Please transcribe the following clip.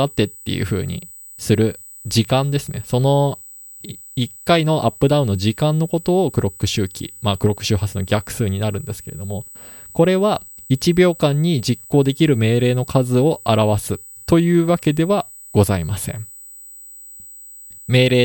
ってっていうふうにする時間ですね。その1回のアップダウンの時間のことをクロック周期、まあ、クロック周波数の逆数になるんですけれどもこれは1秒間に実行できる命令の数を表すというわけではございません命令